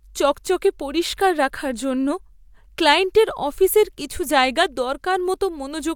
চকচকে পরিষ্কার রাখার জন্য ক্লায়েন্টের অফিসের কিছু জায়গা দরকারমতো মনোযোগ